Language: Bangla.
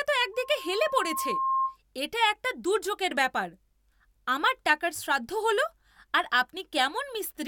তো একদিকে হেলে পড়েছে , এটা একটা দুর্যোগের ব্যাপার, আমার টাকার শ্রাদ্ধ হল আর আপনি কেমন মিস্ত্রী